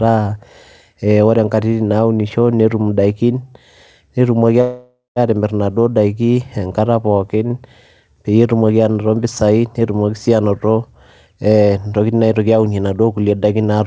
metaa ee ore nkatitin naisho netum idaikin. netumoki aatimir kuna dikin enkata pookin. peyie etumoki aanoto mpisai, netumoki sii aanoto.ee intokitin natoki aunie inaduoo daikin